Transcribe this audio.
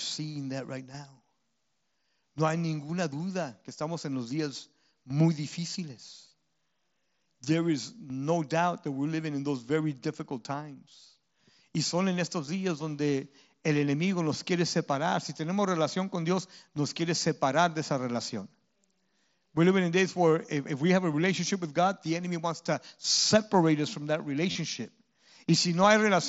seeing that right now. No hay ninguna duda que estamos en los días muy difíciles. There is no doubt that we're living in those very difficult times. Y son en estos días donde el enemigo nos quiere separar. Si tenemos relación con Dios, nos quiere separar de esa relación. We're living in days where if, if we have a relationship with God, the enemy wants to separate us from that relationship. Y si no hay relación